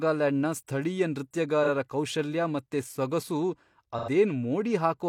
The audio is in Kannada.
ನಾಗಾಲ್ಯಾಂಡ್ನ ಸ್ಥಳೀಯ ನೃತ್ಯಗಾರರ ಕೌಶಲ್ಯ ಮತ್ತೆ ಸೊಗಸು ಅದೇನ್ ಮೋಡಿ ಹಾಕೋ